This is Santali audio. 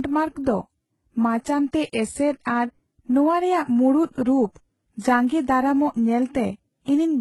ᱞᱮᱱᱰᱢᱟᱨᱠ ᱫᱚ ᱢᱟᱪᱟᱱᱛᱮ ᱮᱥᱮᱫ ᱟᱨ ᱱᱚᱶᱟ ᱨᱮᱭᱟᱜ ᱢᱩᱲᱩᱫ ᱨᱩᱯ ᱡᱟᱸᱜᱮ ᱫᱟᱨᱟᱢᱚᱜ ᱧᱮᱞᱛᱮ ᱤᱧᱤᱧ